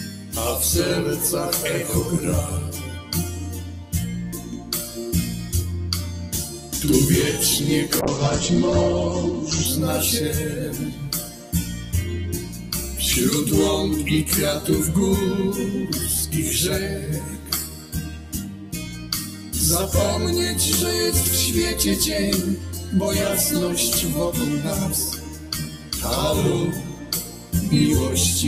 a w sercach echo gra. Tu wiecznie kochać można się. Wśród łąk i kwiatów górskich rzek Zapomnieć, że jest w świecie dzień Bo jasność wokół nas Halo, miłości